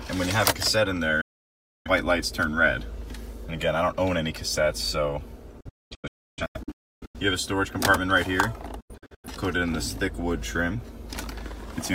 And when you have a cassette in there, white lights turn red. And again, I don't own any cassettes, so can't really show you that. You have a storage compartment right here, coated in this thick wood trim. You can see